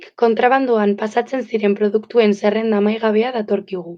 kontrabandoan pasatzen ziren produktuen zerrenda amaigabea datorkigu.